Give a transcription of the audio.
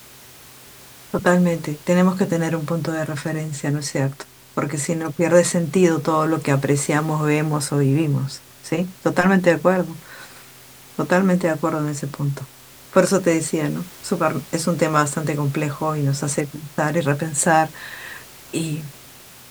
Totalmente, tenemos que tener un punto de referencia, ¿no es cierto? Porque si no pierde sentido todo lo que apreciamos, vemos o vivimos, ¿sí? Totalmente de acuerdo, totalmente de acuerdo en ese punto. Por eso te decía, ¿no? Súper- es un tema bastante complejo y nos hace pensar y repensar y...